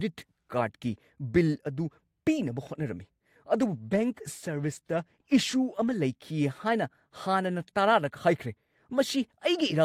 Credit ꯀꯥꯔꯗꯀꯤ bill ꯑꯗꯨ ꯄꯤꯅꯕ ꯍꯣꯠꯅꯔꯝꯃꯤ ꯑꯗꯨꯕꯨ ꯕꯦꯡꯛ ꯁꯔꯚꯤꯁꯇ ꯏꯁꯨ ꯑꯃ ꯂꯩꯈꯤ ꯍꯥꯏꯅ ꯍꯥꯟꯅꯅ ꯇꯔꯥꯔꯛ ꯍꯥꯏꯈ꯭ꯔꯦ꯫ ꯃꯁꯤ ꯑꯩꯒꯤ ꯏꯔꯥꯜ